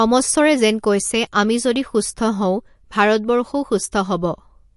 সমস্বৰে যেন কৈছে আমি যদি সুস্থ হও, ভাৰতবৰ্ষও সুস্থ হ'ব।